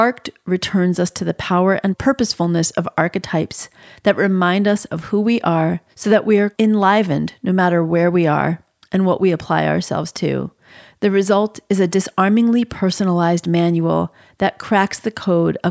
returns us to the power and purposefulness of archetypes that remind us of who we are so that we are enlivened no matter where we are and what we apply ourselves to. The result is a disarmingly personalized manual that cracks the code